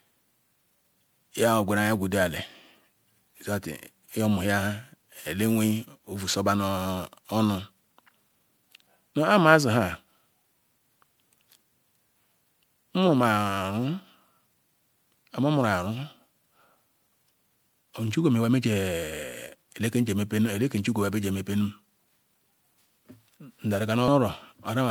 lyai gweru ayah gwedu ali su that-ejor muya nha ele-nwei oyusoba nu-onu nu-arm mazi nha nmaru aru eh mah muru arunjigwu lwai meje ele-nkem jigu lwai weh jeh mepe nu ndara gah nu oro oza